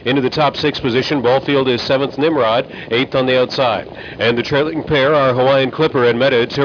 into the top six position. Ballfield is seventh. Nimrod eighth on the outside. And the trailing pair are Hawaiian Clipper and